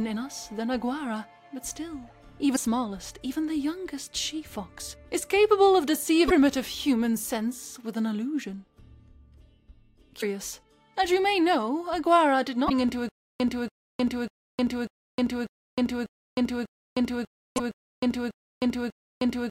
in us than aguara, but still, even smallest, even the youngest she fox, is capable of deceiving primitive human sense with an illusion. Curious. As you may know, aguara did not into